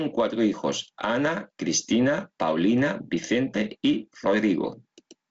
cuatro hijos: Ana Cristina, Paulina, Vicente y Rodrigo.